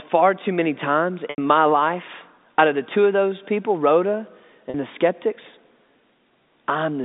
far too many times in my life, out of the two of those people, Rhoda and the skeptics, I'm the